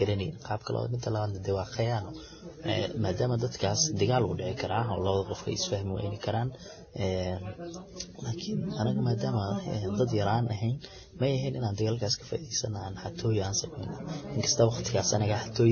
garaneyni qabka dadka lolahadlo madama dadkas dagal wu dici kara oo lawada qof wey isfahmi wayni karan lakin anaga madam an dad yar an eheen maehen in an dagalkas kafaideysano oo an xatoyo an sameyno inkasto waqtigas anaga ey xatoyo